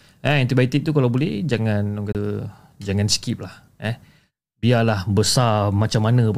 eh antibiotik tu kalau boleh jangan orang jangan skip lah eh biarlah besar macam mana